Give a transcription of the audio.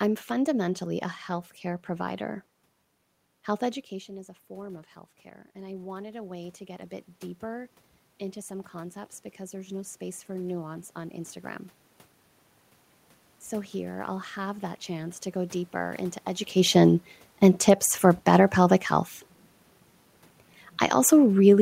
I'm fundamentally a healthcare provider. Health education is a form of healthcare, and I wanted a way to get a bit deeper into some concepts because there's no space for nuance on Instagram. So here I'll have that chance to go deeper into education and tips for better pelvic health. I also really